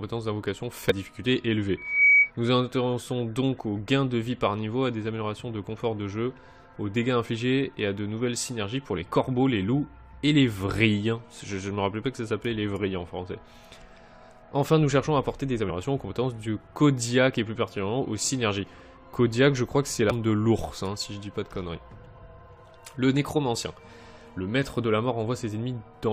compétences d'invocation faibles difficulté élevée. Nous intéressons donc au gain de vie par niveau, à des améliorations de confort de jeu, aux dégâts infligés et à de nouvelles synergies pour les corbeaux, les loups et les vrilles. Je ne me rappelais pas que ça s'appelait les vrilles en français. Enfin, nous cherchons à apporter des améliorations aux compétences du Kodiak et plus particulièrement aux synergies. Kodiak, je crois que c'est la forme de l'ours, hein, si je dis pas de conneries. Le nécromancien. Le maître de la mort envoie ses ennemis dans